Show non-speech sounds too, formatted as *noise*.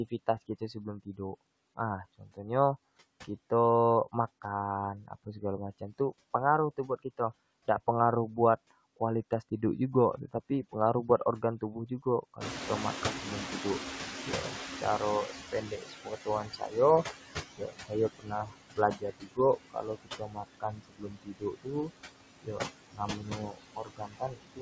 aktivitas kito sebelum tiduk *hesitation* contoh nyo kito makan apo segalo macam tu, pengaruh tu buat kito, dak pengaruh buat kualitas tiduk jugo tapi pengaruh buat organ tubuh jugo, kalau kito makan sebelum tiduk, yo secaro sependek penegtahuan sayo, yo sayo pernah belajar jugo kalau kito makan sebelum tiduk itu yo itu namo nyo organ kan masih